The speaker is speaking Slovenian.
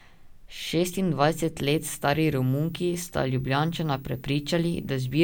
Šestindvajset let stari Romunki sta Ljubljančana prepričali, da